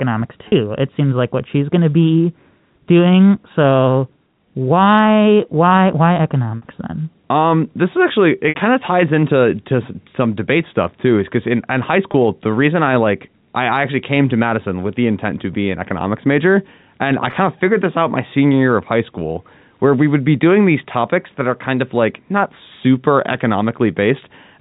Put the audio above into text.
economics too. It seems like what she's going to be doing. So why why why economics then? Um, this is actually it kind of ties into to some debate stuff too, is because in, in high school the reason I like I, I actually came to Madison with the intent to be an economics major, and I kind of figured this out my senior year of high school, where we would be doing these topics that are kind of like not super economically based.